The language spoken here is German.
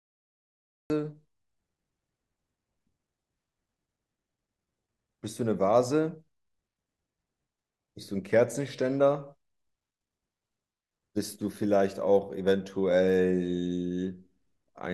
Vase? Bist du eine Vase? Bist du ein Kerzenständer? Bist du vielleicht auch eventuell